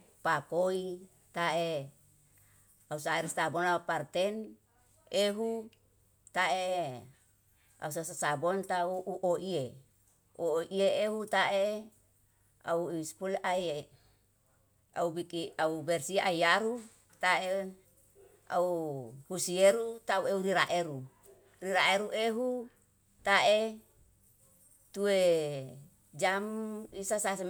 pakoi tae kausair sai sabona parten ehu tae ahsusu sabon tau uoiye, uoiye ehu tae auw ispul ae auw biki bersih ahyaru tae auw husieru tau euw lira eru. Lira eru ehu tae tue jam isa sa